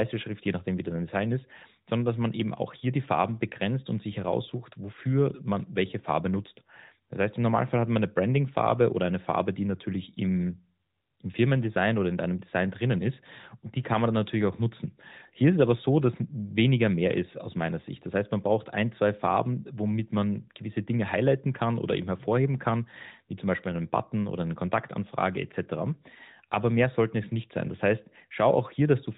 weiße Schrift, je nachdem wie dein Design ist, sondern dass man eben auch hier die Farben begrenzt abgrenzt und sich heraussucht, wofür man welche Farbe nutzt. Das heißt, im Normalfall hat man eine Branding-Farbe oder eine Farbe, die natürlich im im Firmendesign oder in deinem Design drinnen ist. Und die kann man dann natürlich auch nutzen. Hier ist es aber so, dass weniger mehr ist aus meiner Sicht. Das heißt, man braucht ein, zwei Farben, womit man gewisse Dinge highlighten kann oder eben hervorheben kann, wie zum Beispiel einen Button oder eine Kontaktanfrage etc. Aber mehr sollten es nicht sein. Das heißt, schau auch hier, dass du